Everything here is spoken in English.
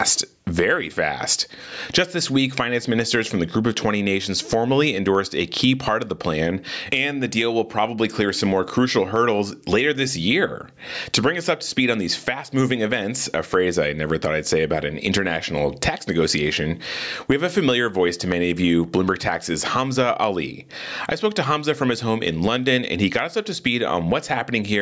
very fast. Just this week, finance ministers from the Group of 20 nations formally endorsed a key part of the plan, and the deal will probably clear some more crucial hurdles later this year. To bring us up to speed on these fast moving events, a phrase I never thought I'd say about an international tax negotiation, we have a familiar voice to many of you Bloomberg Tax's Hamza Ali. I spoke to Hamza from his home in London, and he got us up to speed on what's happening